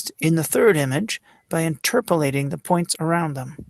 in the third image, by interpolating the points around them.